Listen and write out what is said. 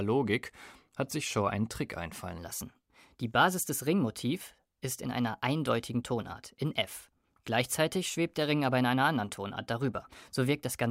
Logik, hat sich Shaw einen Trick einfallen lassen. Die Basis des Ringmotiv ist in einer eindeutigen Tonart, in F. Gleichzeitig schwebt der Ring aber in einer anderen Tonart darüber. So wirkt das Ganze